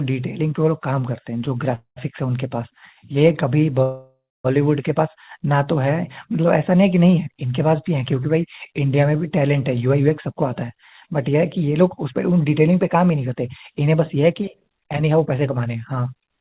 Detailing पे वो लोग काम करते हैं जो ग्राफिक्स है उनके पास ये कभी बॉलीवुड के पास ना तो है मतलब ऐसा नहीं है कि नहीं है इनके पास भी है क्योंकि भाई इंडिया में भी टैलेंट है यूआई यूएक्स सबको आता है बट ये है कि ये लोग उस पे उन डिटेलिंग पे काम ही नहीं करते इन्हें बस ये है कि एनी हाउ पैसे कमाने हैं। हाँ